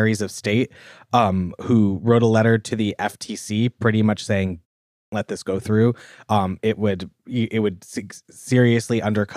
of state um, who wrote a letter to the FTC, pretty much saying, let this go through. Um, it would it would seriously undercut